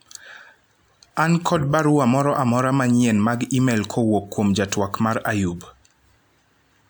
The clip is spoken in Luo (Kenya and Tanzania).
an kod barua moro amora manyien mag email kowuok kuom jatwak mara Ayub